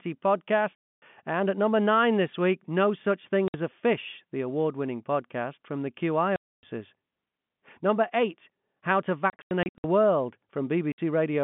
podcasts. And at number nine this week, No Such Thing as a Fish, the award winning podcast from the QI offices. Number eight, How to Vaccinate the World from BBC Radio